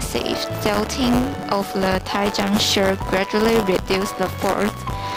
silting of the Taijiang shore gradually reduced the fort's